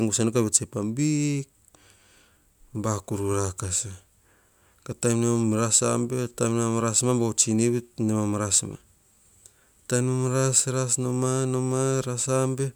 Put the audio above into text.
gusanu ka opoi pa big bakuru rakasa. Taim nemam ras abe. Taim nemam ras ma. Boko tsinini nemam rasima ras-ras noma, ro noma ras abe.